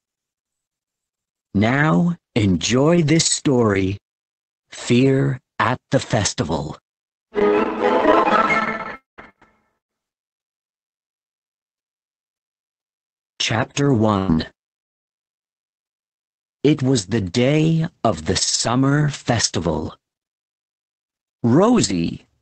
Now enjoy this story, Fear at the Festival. Chapter 1 It was the day of the summer festival. Rosie